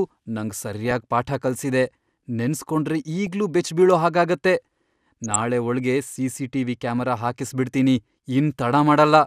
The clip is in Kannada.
ನಂಗ್ ಸರ್ಯಾಗ್ ಪಾಠ ಕಲ್ಸಿದೆ, ನೆನ್ಸ್ಕೊಂಡ್ರೆ ಈಗ್ಲೂ ಬೆಚ್ಚ್ಬೀಳೋಹಾಗಾಗತ್ತೆ, ನಾಳೆ ಒಳ್ಗೇ ಸಿ.ಸಿ.ಟಿ.ವಿ. ಕ್ಯಾಮರಾ ಹಾಕಿಸ್ಬಿಡ್ತೀನಿ, ಇನ್ನ್ ತಡ ಮಾಡಲ್ಲ.